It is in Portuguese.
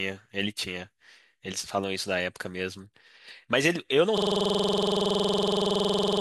tinha, ele tinha. Eles falam isso da época mesmo. Mas ele, eu não